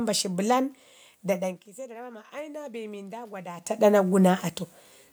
mbashi bəlan da ɗanki, sai da ramma ma ai naa be mi nda gwadata ɗanak gu naa atu.